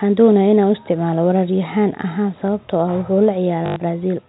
Waxaan doonayaa in aan u isticmaalo weeraryahan ahaan sababtoo ah waxa uu la ciyaaray Brazil''.